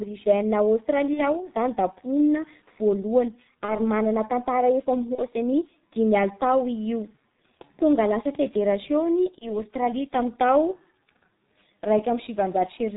aborigène a Aostralia ao i zany da mponina voalohany ary manana tantara efa mihoatsy ny dimy aly tao i io. Tonga lasa federasiôny Aostralia tamin'ny tao raika amby sivanjato sy